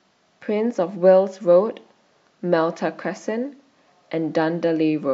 Prince of Wales Road Malta Crescent and